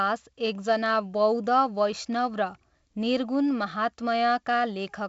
दास एकजना बौद्ध वैष्णव र निर्गुण महात्म्यका लेखक